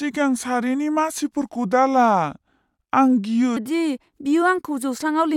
सिगां सारिनि मासिफोरखौ दाला। आं गियोदि बियो आंखौ जौस्राङाव